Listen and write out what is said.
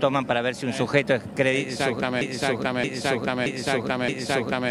toman para ver si un eh, sujeto es crédito. Exactamente,